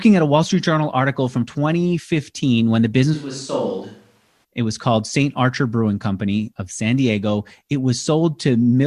looking at a Wall Street Journal article from 2015 when the business was sold. It was called St. Archer Brewing Company of San Diego. It was sold to Miller